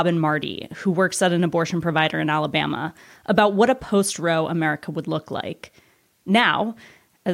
Robin Marty, who works at an abortion provider in Alabama, about what a post Roe America would look like. Now,